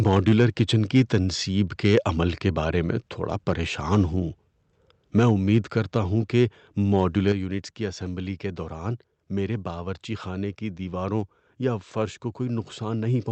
Modular kitchen کی تنصیب کے عمل کے بارے میں تھوڑا پریشان ہوں۔ میں امید کرتا ہوں کہ ماڈیولر یونٹس کی اسمبلی کے دوران میرے باورچی خانے کی دیواروں یا فرش کو کوئی نقصان نہیں